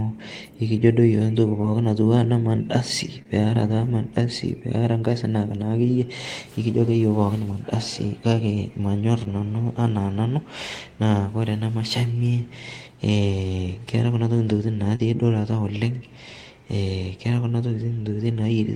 olmadasi kake manyor nanu enaa nanu kake ore ene mashamie naa keeta kuna tokitin intokitin naa yieriki